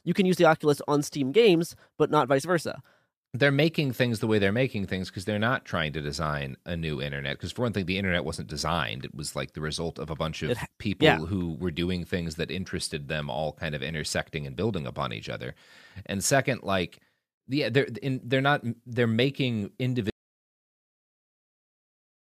you can use the Oculus on Steam games, but not vice versa. They're making things the way they're making things because they're not trying to design a new internet. Because for one thing, the internet wasn't designed; it was like the result of a bunch of it, people yeah. who were doing things that interested them, all kind of intersecting and building upon each other. And second, like yeah they're in, they're not they're making individual